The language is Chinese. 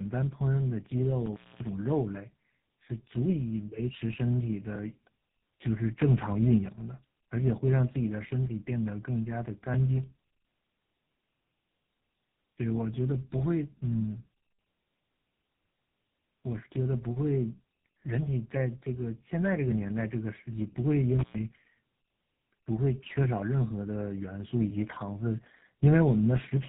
单烹饪的鸡肉，种肉类，是足以维持身体的，就是正常运营的，而且会让自己的身体变得更加的干净。对，我觉得不会，嗯。我是觉得不会，人体在这个现在这个年代这个时期不会因为不会缺少任何的元素以及糖分，因为我们的食